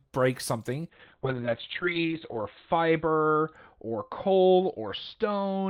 break something, whether that's trees or fiber or coal or stone.